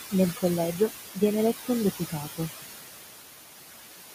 Nel collegio viene eletto un deputato.